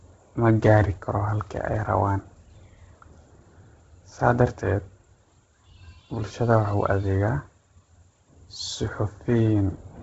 magari karo halka ay rawan, sa darted bulshada waxa u adega suhufuyin